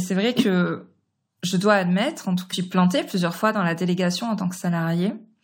c'est vrai que je dois admettre, en tout suis plantée plusieurs fois dans la délégation en tant que salariée.